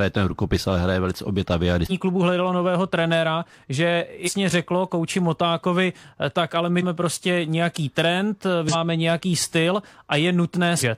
hraje ten rukopis, ale hraje velice obětavě a klubu hledalo nového trenéra, trenéra, že jasně řeklo kouči Motákovi, eh, tak ale my máme prostě nějaký trend, eh, vyznáváme nějaký styl a je nutné držet?